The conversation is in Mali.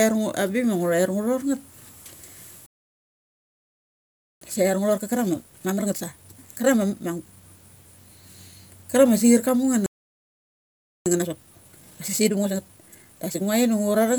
ngo a bik ma ngua thair ngu thor ngeth. ser ngu thor karang ma karang ma mar ngeth dangeth na sot. Vasis dum ngo sung ngeth. Dasik nguait da ngu chana